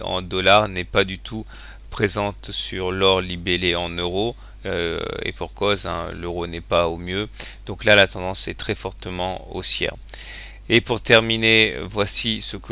en dollars n'est pas du tout présente sur l'or libellé en euros euh, et pour cause, hein, l'euro n'est pas au mieux. Donc là, la tendance est très fortement haussière. Et pour terminer, voici ce que